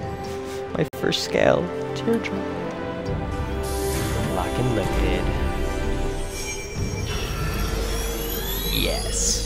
my first Skell. Teardrop. Lock and lifted. Yes.